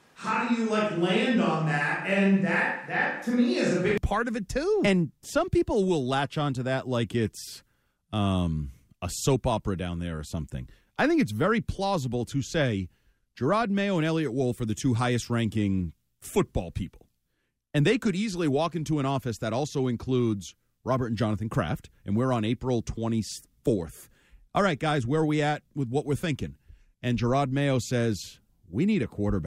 how do you like land on that? And that that to me is a big part of it too. And some people will latch onto that like it's um, a soap opera down there or something. I think it's very plausible to say Jerod Mayo and Eliot Wolf are the two highest ranking football people. And they could easily walk into an office that also includes Robert and Jonathan Kraft, and we're on April 24th. All right, guys, where are we at with what we're thinking? And Jerod Mayo says, we need a quarterback.